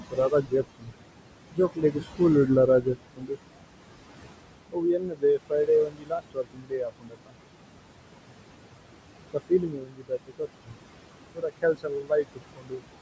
പുര രജ് ജേപ്പുന്ദു। ജോകേ ലേഗേ സ്കൂല് ഇദ്ദ രജ് ജേപ്പുന്ദു। ഓവ് യേന്നിദേ ഫ്രിദയ് വന്ജി ലസ്ത് വോര്കിന്ഗ് ദയ് അക്പുന്ദേത। ഇത്ത ഫീലിന്ഗേ വന്ജി ബേഥേ കോര്ക്പുന്ദു। പുര കേല്സല ലിഘ്ത് ഉപ്പുന്ദു।